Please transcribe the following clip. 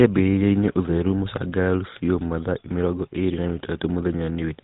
kĩambĩrĩria-inĩ ũtheri mũcangararu biũ mathaa mĩrongo ĩĩrĩ na matatũ mũthenya